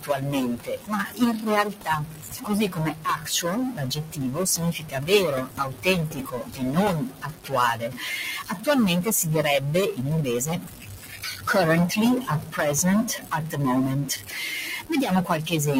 attualmente, ma in realtà. Così come actual, l'aggettivo, significa vero, autentico e non attuale. Attualmente si direbbe in inglese currently, at present, at the moment. Vediamo qualche esempio,